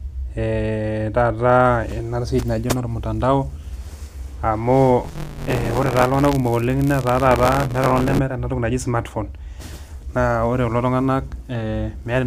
ee tata ena siai naji olmutandao, amu ee ore iltungana kumok oleng netaa tata meeta oltungani lemeta ena toki naji smart phone na ore kulo tunganak meeta